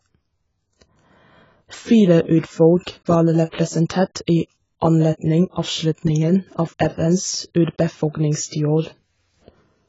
Fire urfolk var representert i anledning avslutningen av FNs urbefolkningstiår.